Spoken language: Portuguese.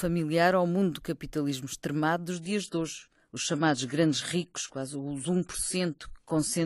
familiar ao mundo do capitalismo extremado dos dias de hoje. Os chamados grandes ricos, quase os 1% que concentram